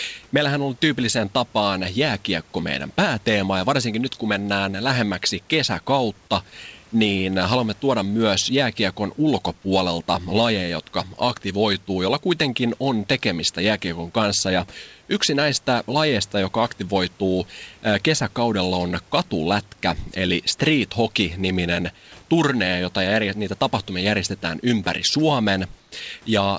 Meillähän on tyypilliseen tapaan jääkiekko meidän pääteema ja varsinkin nyt kun mennään lähemmäksi kesäkautta, niin haluamme tuoda myös jääkiekon ulkopuolelta lajeja, jotka aktivoituu, jolla kuitenkin on tekemistä jääkiekon kanssa. Ja yksi näistä lajeista, joka aktivoituu kesäkaudella on katulätkä, eli street hockey-niminen turneja, jota eri, niitä tapahtumia järjestetään ympäri Suomen. Ja